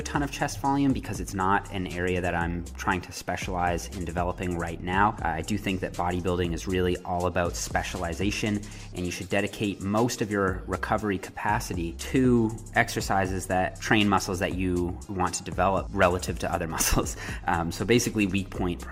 a ton of chest volume because it's not an area that I'm trying to specialize in developing right now. I do think that bodybuilding is really all about specialization and you should dedicate most of your recovery capacity to exercises that train muscles that you want to develop relative to other muscles. Um, so basically weak point